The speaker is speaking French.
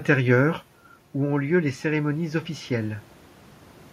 intérieure, où ont lieu les cérémonies officielles.